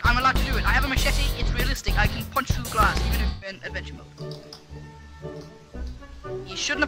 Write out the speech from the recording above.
I'm allowed to do it. I have a machete. It's realistic. I can punch through glass, even if in adventure mode. You shouldn't have